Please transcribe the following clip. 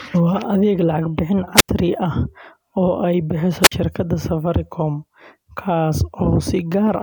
waa adeeg lacag bixin casri ah oo ay bixiso shirkadda Safaricom, kaas oo si gaar